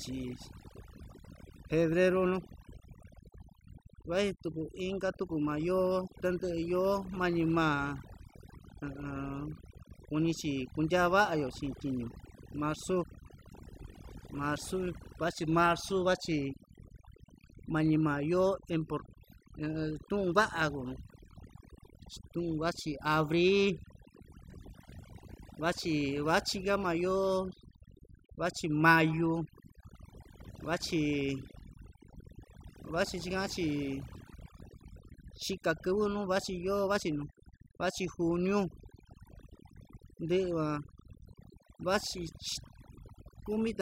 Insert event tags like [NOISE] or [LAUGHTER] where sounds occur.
jefreru nuu vachi tuku inka tuku maa yoo tandɨꞌɨ yoo mañi maa [HESITATION] kuñi‑chi kundya vaꞌa‑yo chiꞌin tyiñu marzu marzu machi marzu vachi mañi maa yoo import [UNINTELLIGIBLE] tuꞌun vaꞌa kuu nuu ch tuꞌun vachi abri vachi vachi kaa maa yoo vachi mayu vachi vachi chikaꞌan‑chi chika kɨvɨ nu vachi yoo vachi nuu vachi juñiu ndɨꞌɨ van vachi ch kumi